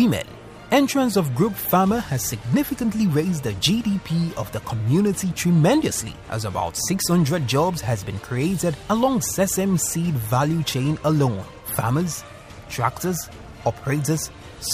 women. Entrance of Groupfarma has significantly raised the GDP of the community tremendously as about 600 jobs has been created along sesame seed value chain alone. Farmers, tractors, operators,